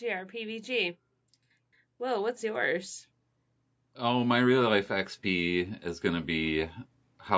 GRPVG. Whoa, what's yours? Oh, my real life XP is going to be how